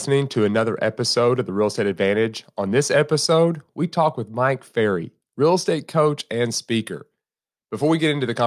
listening to another episode of the Real Estate Advantage. On this episode, we talk with Mike Ferry, real estate coach and speaker. Before we get into the